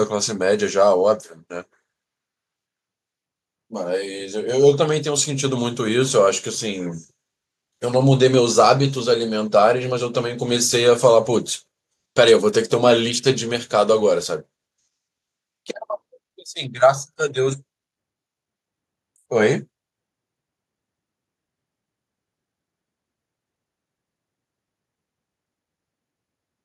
classe média já, óbvio, né? Mas eu, eu também tenho sentido muito isso. Eu acho que, assim, eu não mudei meus hábitos alimentares, mas eu também comecei a falar, putz, peraí, eu vou ter que ter uma lista de mercado agora, sabe? Assim, graças a Deus. Oi?